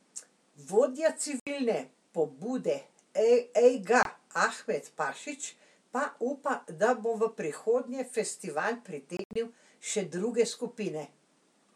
Vodja civilne pobude Ejga Ahmed Pašić pa upa, da bo v prihodnje festival pritegnil še druge skupine.